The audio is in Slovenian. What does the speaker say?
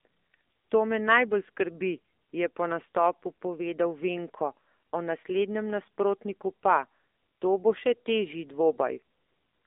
To me najbolj skrbi," je po nastopu povedal Venko, o naslednjem nasprotniku pa: "To bo še težji dvoboj.